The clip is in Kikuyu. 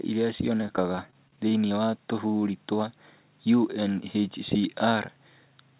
iria cionekaga thĩinĩ wa tũbũri twa UNHCR